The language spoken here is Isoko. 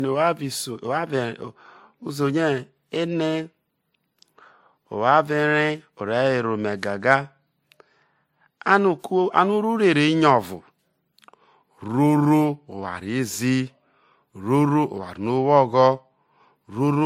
ene owo avo isoi uzou rie ene owo avo eree o re we̱re̱ ome gaga ano uku oro urere imovo roro oware ezi, roro oware no̱ o wo o̱gho̱, roro